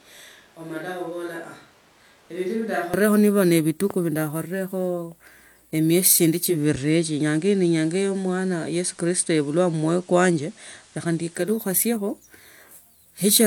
omala ubula aah obindu bia ndakholole niba ni bituko ndakholekho eniesi chindi. Chibirire nenyanga eno enyanga ono ne enyanga ya omwana yesu kristo yebulwa mmoyo kwanje lechanda ekalusiekho sichira